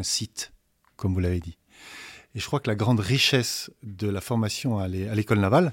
site, comme vous l'avez dit. Et je crois que la grande richesse de la formation à l'école navale,